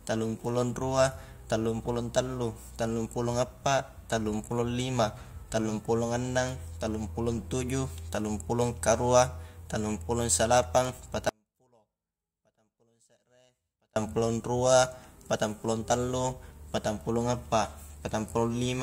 tallung pulong rua, tallung pulong tallu, tallung pulong appa, tallung pulong lima, tallung pulong annang, tallung pulong tuju, tallung pulong karua, tallung pulong salapang, patang patang pulong rua, patang pulong tallu, patang pulong appa, patang pulong lima,